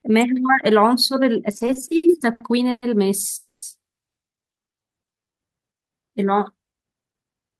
ما هو العنصر الاساسي في تكوين الماس الع...